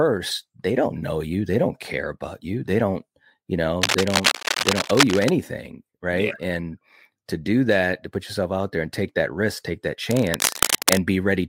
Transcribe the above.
first they don't know you they don't care about you they don't you know they don't they don't owe you anything, right? Yeah. And to do that, to put yourself out there and take that risk, take that chance, and be ready